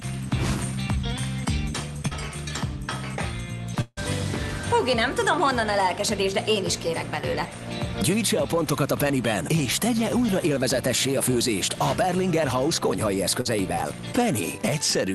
Hugi, nem tudom honnan a lelkesedés, de én is kérek belőle. Gyűjtse a pontokat a Pennyben, és tegye újra élvezetessé a főzést a Berlinger House konyhai eszközeivel. Penny. Egyszerűen